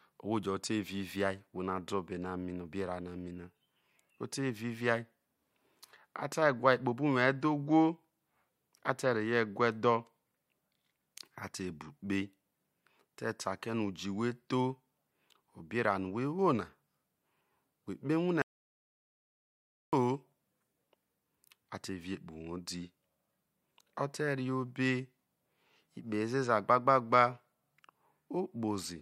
ohwo ojo te vivia e ohwo no̱ ade̱ obe na mi na obe erae na ote viviae a te wha e kpobu uwor edhogu a te rehie gu edho a te bw kpei a te ta ke, no̱. Uji whe tho obe erae no̱ whe wo na whe kpoho ewu hre na no a te vie i kpoho uwor odi o̱ te ria obel ikpe ezeza gba o kpozi